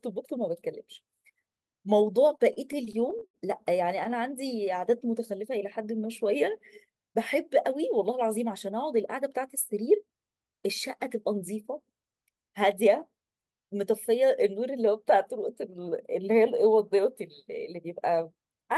بكت وما بتكلمش موضوع بقية اليوم لا يعني انا عندي عادات متخلفة الى حد ما شوية بحب قوي والله العظيم عشان اقعد القعدة بتاعت السرير الشقة تبقى نظيفة هادية مطفيه النور اللي هو بتاع طرقه ال- اللي هي الاوض دوت اللي اللي بيبقى